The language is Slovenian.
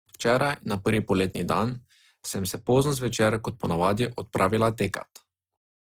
Včeraj, na prvi poletni dan, sem se pozno zvečer, kot ponavadi, odpravila tekat.